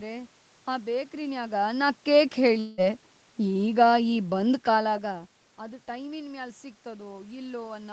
ಆ ಬೇಕರಿನ್ಯಾಗ ನಾ ಕೇಕ್‌ ಹೇಳಿದ್ದೆ‌, ಈಗ ಈ ಬಂದ್‌ ಕಾಲಾಗ ಅದ್‌ ಟೈಮಿನ್‌ ಮ್ಯಾಲ್‌ ಸಿಗ್ತದೊ ಇಲ್ಲೊ ಅನ್ನ